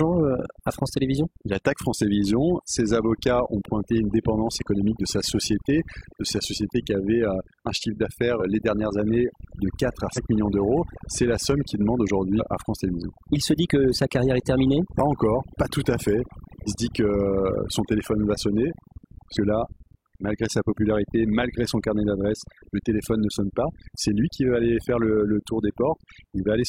à France Télévisions Il attaque France Télévisions. Ses avocats ont pointé une dépendance économique de sa société, de sa société qui avait un chiffre d'affaires les dernières années de 4 à 5 millions d'euros. C'est la somme qu'il demande aujourd'hui à France Télévisions. Il se dit que sa carrière est terminée Pas encore, pas tout à fait. Il se dit que euh, son téléphone va sonner, que là, malgré sa popularité, malgré son carnet d'adresse, le téléphone ne sonne pas. C'est lui qui va aller faire le, tour des portes. Il va aller